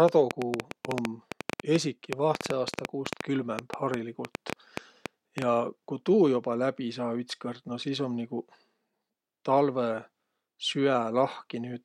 Radokuu um esiki vahtsõaastakuust külmemb hariligult ja ku tuu joba läbi saa ütskõrd, no sis um joba niguq talvõsüä lahki